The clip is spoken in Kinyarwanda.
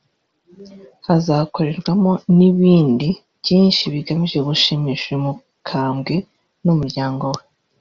Hazakorerwamo n’ibindi byinshi bigamije gushimisha uyu mukambwe n’umuryango we